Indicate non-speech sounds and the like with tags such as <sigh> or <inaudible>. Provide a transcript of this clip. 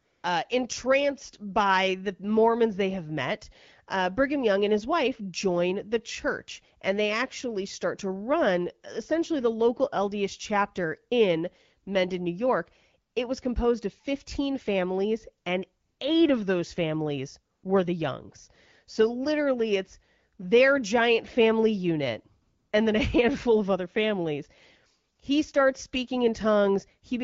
uh, entranced by the Mormons they have met, uh, Brigham Young and his wife join the church and they actually start to run essentially the local LDS chapter in Mendon, New York. It was composed of 15 families, and eight of those families were the Youngs. So literally, it's their giant family unit and then a <laughs> handful of other families he starts speaking in tongues. He